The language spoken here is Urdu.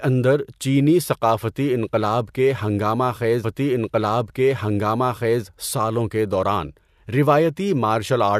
اندر، چینی ثقافتی انقلاب کے ہنگامہ خیز سالوں کے دوران روایتی مارشل آرٹس